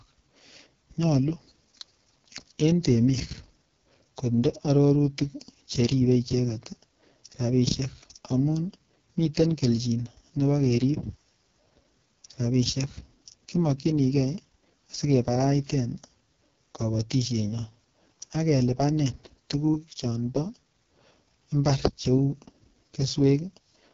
Nyolu eng temik konde arorutik che ribee icheket rabishek amun miten kelchin nebo kerib rabishek. Kimokchinikei sikepraiten kabotishennyo akelipanee tukuk chon bo mbar cheu keswek